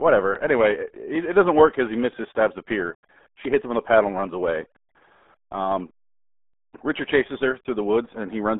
whatever. Anyway, it, it doesn't work because he misses, stabs Appear. pier. She hits him with the paddle and runs away. Um, Richard chases her through the woods and he runs